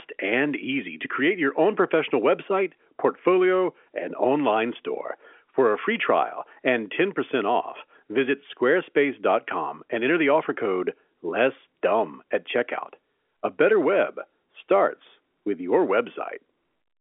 and easy to create your own professional website, portfolio, and online store. For a free trial and 10% off, visit squarespace.com and enter the offer code less dumb at checkout. A better web starts with your website.